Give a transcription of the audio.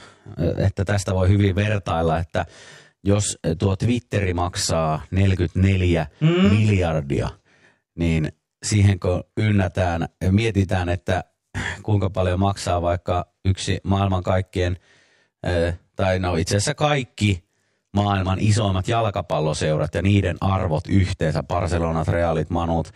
että tästä voi hyvin vertailla, että jos eh, tuo Twitteri maksaa 44 mm. miljardia, niin siihen kun ynnätään, mietitään, että kuinka paljon maksaa vaikka yksi maailman kaikkien, eh, tai no itse asiassa kaikki maailman isoimmat jalkapalloseurat ja niiden arvot yhteensä, Barcelonat, Realit, Manut,